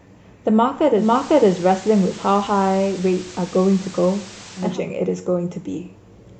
the market is wrestling with how high rates are going to go and how damaging it is going to be